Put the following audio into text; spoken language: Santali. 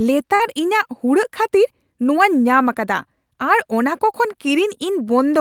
ᱞᱮᱛᱟᱲ ᱤᱧᱟᱹᱜ ᱦᱩᱲᱟᱹᱜ ᱠᱷᱟᱹᱛᱤᱨ ᱱᱚᱶᱟᱧ ᱧᱟᱢ ᱟᱠᱟᱫᱟ ᱟᱨ ᱚᱱᱟ ᱠᱚ ᱠᱷᱚᱱ ᱠᱤᱨᱤᱧ ᱤᱧ ᱵᱚᱱᱫᱚ